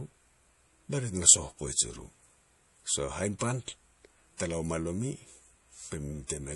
be ri te na soh poij i ro. So hainpan te la ua ma lomi be mi te me